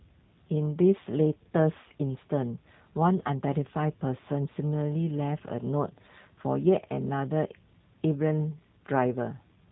in this latest instance one unidentified person similarly left A note for yet another errant driver